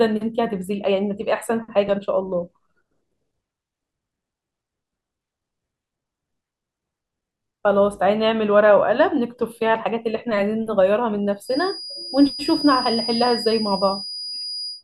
ان انت هتبذلي يعني هتبقي احسن حاجة ان شاء الله خلاص تعالي نعمل ورقة وقلم نكتب فيها الحاجات اللي احنا عايزين نغيرها من نفسنا ونشوف نع- نحلها ازاي مع بعض